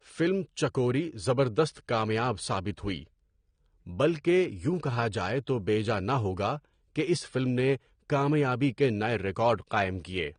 Film Chakori زبردست کامیاب ثابت ہوئی بلکہ یوں کہا جائے تو بیجا نہ ہو گا کہ اس فلم نے کامیابی کے نئے ریکارڈقائم کیے.